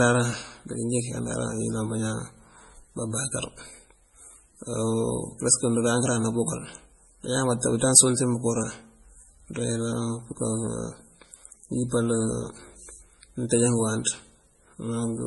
yandaráan, biki ndeeka yandaráan ayëlan bañaan babáakër përesëk wund aráan këráan nábúkal, bañaan batëb ţañ súntin bukuŋ uráan. Buyëlan pëka ngëyipal ngëëntáaja ngëwáanţ, baloŋ